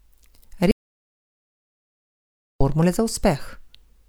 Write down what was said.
formule za uspeh.